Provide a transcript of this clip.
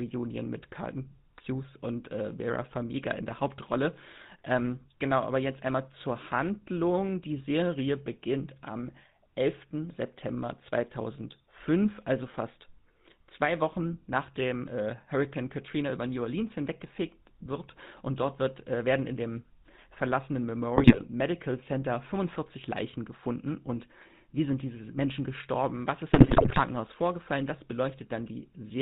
Reunion mit Carlton Cuse und äh, Vera Farmiga in der Hauptrolle. Ähm, genau, aber jetzt einmal zur Handlung. Die Serie beginnt am 11. September 2005, also fast zwei Wochen nach dem äh, Hurricane Katrina über New Orleans hinweggefegt wird. Und dort wird, äh, werden in dem verlassenen Memorial Medical Center 45 Leichen gefunden. Und wie sind diese Menschen gestorben? Was ist in diesem Krankenhaus vorgefallen? Das beleuchtet dann die Serie